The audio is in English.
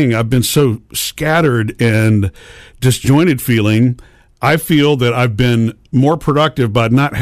I've been so scattered and disjointed feeling I feel that I've been more productive by not